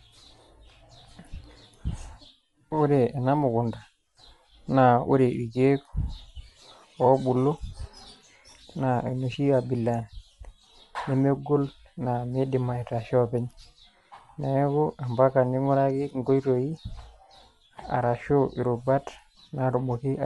Ore ena mukunda naa ore irkeek oobulu naa enoshi abila nemegol naa miidim aitasho oopeny neeku ombaka ning'uraki nkoitoi arashu irupat naatumoki